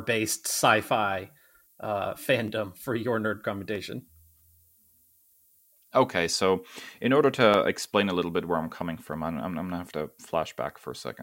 sci-fi uh, fandom for your nerd commendation. Okay, so in order to explain a little bit where I'm coming from, I'm, I'm gonna have to flash back for a second.